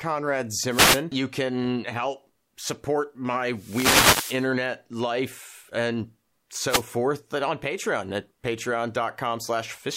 Conrad Zimmerman. You can help support my weird internet life and so forth on Patreon at patreon.com slash